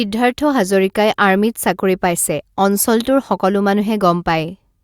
সিদ্ধাৰ্থ হাজৰিকাই আৰ্মীত চাকৰি পাইছে অঞ্চলটোৰ সকলো মানুহে গম পায়